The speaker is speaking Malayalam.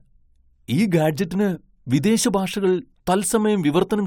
! ഈ ഗാഡ്ജെറ്റിന് വിദേശ ഭാഷകൾ തത്സമയം വിവർത്തനം